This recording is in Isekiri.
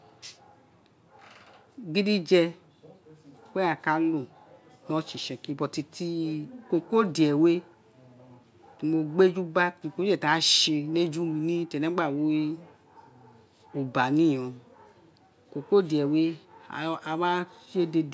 gi dije were aka lo ni o se itsekiri but ti kokodi we mo gbe eju ba ti kokodie ti a se ni ene gba wi una iyin ghen kokodie we awa se dede